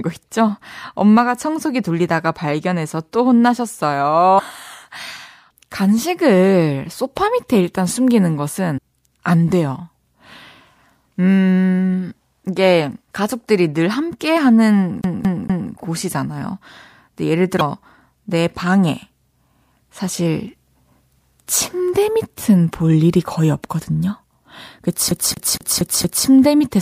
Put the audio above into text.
거 있죠? 엄마가 청소기 돌리다가 발견해서 또 혼나셨어요. 간식을 소파 밑에 일단 숨기는 것은 안 돼요. 음, 이게 가족들이 늘 함께 하는 곳이잖아요. 근데 예를 들어서 내 방에 사실 침대 밑은 볼 일이 거의 없거든요. 그 침대 밑에